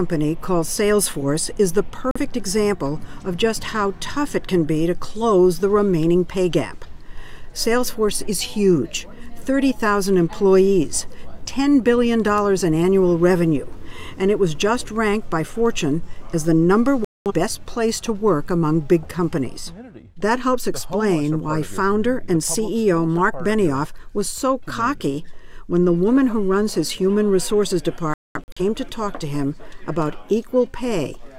company called Salesforce is the perfect example of just how tough it can be to close the remaining pay gap. Salesforce is huge 30,000 employees, $10 billion in annual revenue, and it was just ranked by Fortune as the number one best place to work among big companies. That helps explain why founder and CEO Marc Benioff was so cocky when the woman who runs his human resources department came to talk to him about equal pay